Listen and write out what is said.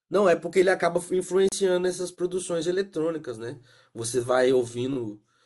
Não, é porque ele acaba influenciando essas produções eletrônicas, né? Você vai ouvindo